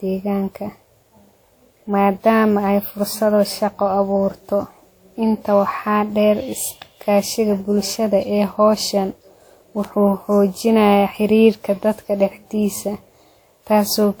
deganka, madama ee fursado shaqa abuurto, intaa waxaa deer iskashada bulshada ee xojinaya xaririka dadka daxdoda, taso